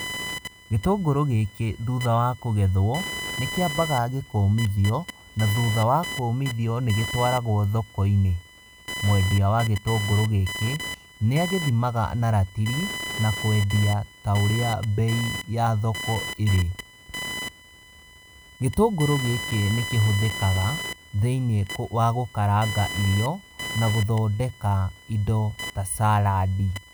gĩtũngũrũ gĩkĩ thutha wa kũgethwo, nĩ kĩambaga gĩkomithio, na thutha wa kũmithio, nĩ gĩtwaragwo thoko - inĩ, mwendia wa gĩtũngũrũ gĩkĩ nĩ agĩthimaga na ratiri, na kwendia ta ũrĩa mbei ya thoko irĩ, gĩtũngũrũ gĩkĩ nĩ kĩhũthĩkaga thĩniĩ wa gũkaranga irio, na gũthondeka indo ta caradi.